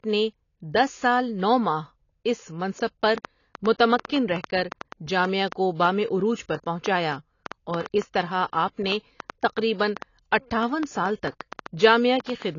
نے دس سال نو؍ ماہ اس منصب پر متمکن رہ کر جامعہ کو بامِ عروج پر پہنچایا اور اس طرح آپ نے تقریباً اٹھاون سال تک جامعہ کی